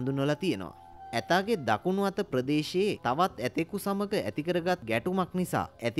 හඳුන්වලා තියෙනවා. ඇතාගේ දකුණු අත ප්‍රදේශයේ තවත් ඇතෙකු සමග ඇතිකරගත් ගැටුමක් නිසා